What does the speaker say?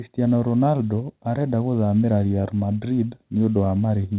Christiano Ronaldo 'arenda gũthamira' Real Madrid niundũ wa marihi.